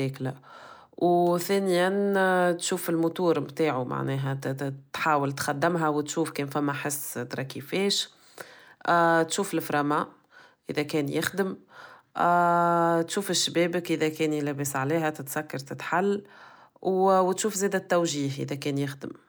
متاكلة و ثانيا تشوف الموتور متاعو معناه تحاول تخدمها و تشوف كان فما حس طرا كيفاش تشوف frain a main كان يخدم تشوف الشبابك اذا كان يلبس عليها تسكر تتحل و تشوف زادة التوجيه اذا كان يخدم